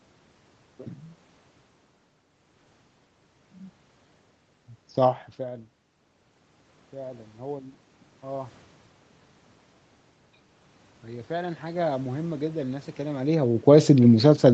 صح فعلا فعلا هو ال- اه هي فعلا حاجة مهمة جدا الناس تتكلم عليها وكويس ان المسلسل ده